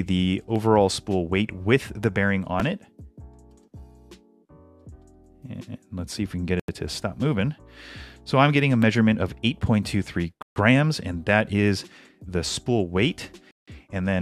the overall spool weight with the bearing on it. And let's see if we can get it to stop moving. So I'm getting a measurement of 8.23 grams and that is the spool weight. And then